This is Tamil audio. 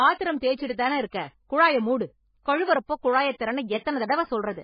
பாத்திரம் தேய்ச்சிட்டுதான இருக்கே, குழாயை மூடு... கழுவறப்போ குழாயை தெறன்னு எத்தன தடவை சொல்றது...